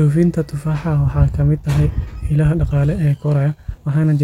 Dhoofinta tufaaxa waxay ka mid tahay ilaha dhaqaale ee koraya, waxaana